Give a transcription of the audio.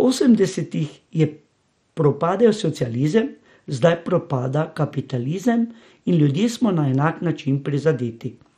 osemdesetih je propadal socializem, zdaj propada kapitalizem in ljudje smo na enak način prizadeti.